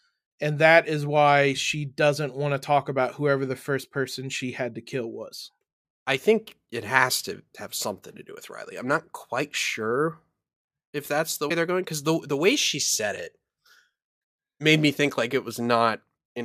and that is why she doesn't want to talk about whoever the first person she had to kill was. I think it has to have something to do with Riley. I'm not quite sure if that's the they're going because the the way she said it made me think like it was not an